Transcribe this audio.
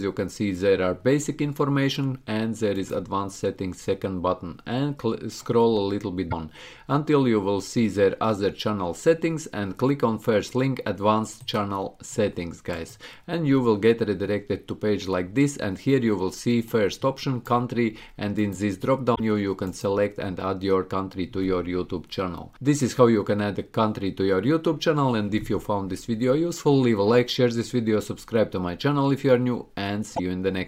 you can see, there are basic information and there is advanced settings second button. And scroll a little bit down until you will see there other channel settings and click on first link advanced channel settings guys and you will get redirected to page like this and here you will see first option country and in this drop down menu you can select and add your country to your YouTube channel. This is how you can add a country to your YouTube channel and if you found this video useful leave a like, share this video, subscribe to my channel if you are new and see you in the next